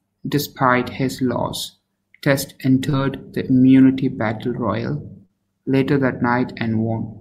Despite his loss, Test entered the Immunity Battle Royal later that night and won.